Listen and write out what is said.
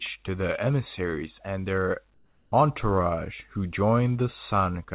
to the emissaries and their entourage, who joined the "Sangha".